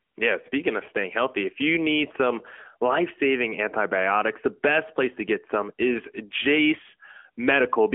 yeah, speaking of staying healthy, if you need some life saving antibiotics, the best place to get some is Jase medical